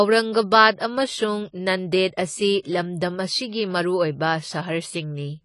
ꯑꯧꯔꯪꯒꯕꯥꯗ ꯑꯃꯁꯨꯡ ꯅꯟꯗꯦꯠ ꯑꯁꯤ ꯂꯝꯗꯝ ꯑꯁꯤꯒꯤ ꯃꯔꯨꯑꯣꯏꯕ ꯁꯍꯔꯁꯤꯡꯅꯤ꯫